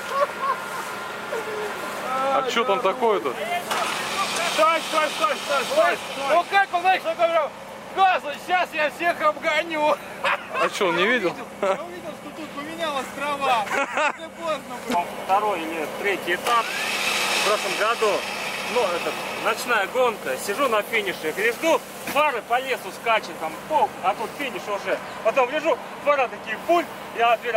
А, а что там такое-то? Стой, стой, стой, стой, стой, стой. Ну как он, знаешь, такой прям, газу, сейчас я всех обгоню. А что, он не видел? Я увидел, что тут поменялась трава. Второй или третий этап в прошлом году. Ну, этот ночная гонка. Сижу на финише, и жду фары по лесу скачет, там, пол, а тут финиш уже. Потом лежу, фара такие, пуль. я дверь